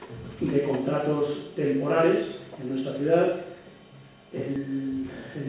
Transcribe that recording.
contratos temporales en nuestra ciudad. El,